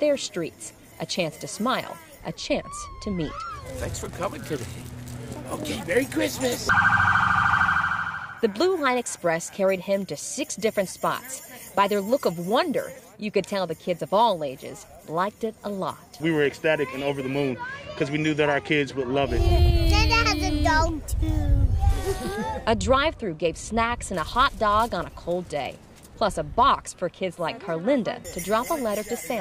their streets. A chance to smile, a chance to meet. Thanks for coming today. Okay, Merry Christmas. The Blue Line Express carried him to six different spots. By their look of wonder, you could tell the kids of all ages liked it a lot. We were ecstatic and over the moon because we knew that our kids would love it. Santa has a dog too. a drive-through gave snacks and a hot dog on a cold day, plus a box for kids like Carlinda to drop a letter to Santa